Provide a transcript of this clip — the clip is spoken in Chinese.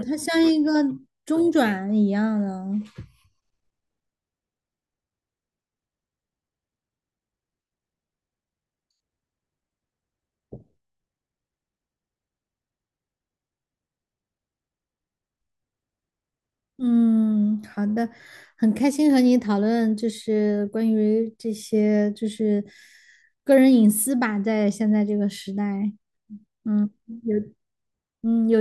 它像一个中转一样的。嗯，好的，很开心和你讨论，就是关于这些，就是个人隐私吧，在现在这个时代。嗯，有，嗯，有